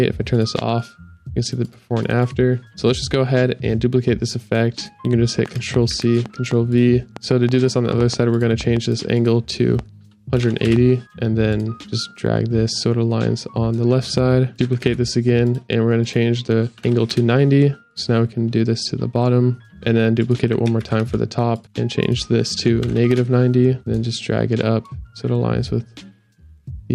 If I turn this off, you can see the before and after. So let's just go ahead and duplicate this effect. You can just hit Control C, Control V. So to do this on the other side, we're going to change this angle to 180 and then just drag this so it aligns on the left side. Duplicate this again and we're going to change the angle to 90. So now we can do this to the bottom and then duplicate it one more time for the top and change this to negative 90. Then just drag it up so it aligns with